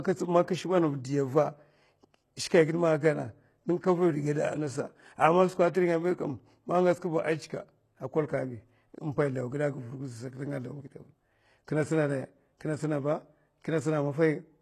ka shlban midiya ka shka gid ma nka gana aman skwa a tirin gai bi kam man ngas kaba a jikka a kwul kabi in fai sidawa gida a firkuzi kina tsina dei kina tsina ba a maffai